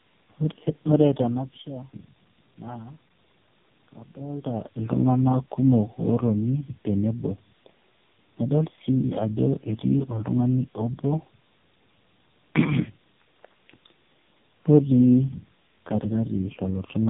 Ore tena pisha naa kadolita iltung'anak kumok ootoni tenebo. Nadol sii ajo etii oltung'ani obo lotii kati kati lelo